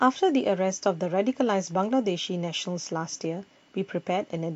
after the arrest of the radicalised Bangladeshi nationals last year we prepared an